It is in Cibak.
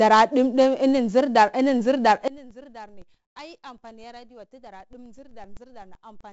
dara habir ini tsirdar ai, dum sirdar ni